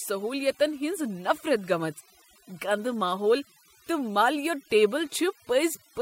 سہولیتن ہنز نفرت گٔمٕژ ،گندٕ ماحول تہٕ ملیُت ٹیبل چھ پٕزِۍ